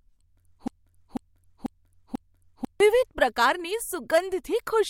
વિવિધ પ્રકારની સુગંધથી ખુશ